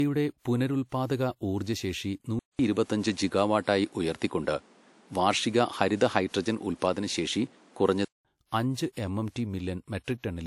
ഇന്ത്യയുടെ പുനരുൽപ്പാദക ഊർജ്ജശേഷി നൂറ്റിയിരുപത്തഞ്ച് ജിഗാവാട്ട് ആയി ഉയർത്തിക്കൊണ്ട്, വാർഷിക ഹരിത ഹൈഡ്രജൻ ഉൽപ്പാദനശേഷി കുറഞ്ഞത് അഞ്ച് എംഎംടി മില്യൺ മെട്രിക്